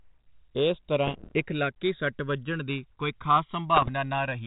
ਇਸ ਤਰ੍ਹਾਂ ਇਖਲਾਕੀ ਸੱਟ ਵਜਣ ਦੀ ਕੋਈ ਖਾਸ ਸੰਭਾਵਨਾ ਨਾ ਰਹੀ.